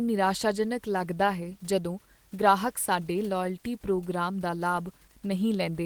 ਨਿਰਾਸ਼ਾਜਨਕ ਲੱਗਦਾ ਹੈ ਜਦੋਂ ਗ੍ਰਾਹਕ ਸਾਡੇ ਲਾਇਲਟੀ ਪ੍ਰੋਗਰਾਮ ਦਾ ਲਾਭ ਨਹੀਂ ਲੈਂਦੇ